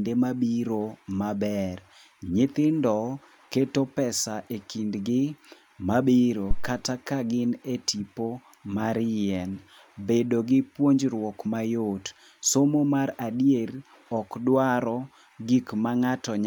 mabiro maber. Nyithindo keto pesa ekindgi mabiro kata ka gin e tipo mar yien. Bedo gi puonjruok mayot. Somo mar adier ok dwar gik ma ng'ato